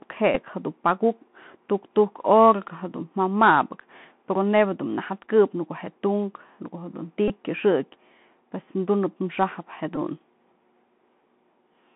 kë je'ek jedun pakukpë tuktuk hora jadun ja mabë pero neyb dun na jët këp në ko'o je tunk ti'i kyëxëk pues dunëp xajëp jedun.